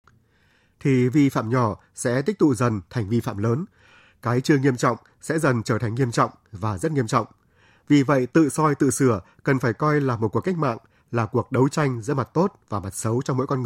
thì vi phạm nhỏ sẽ tích tụ dần thành vi phạm lớn, cái chưa nghiêm trọng sẽ dần trở thành nghiêm trọng và rất nghiêm trọng. Vì vậy, tự soi tự sửa cần phải coi là một cuộc cách mạng, là cuộc đấu tranh giữa mặt tốt và mặt xấu trong mỗi con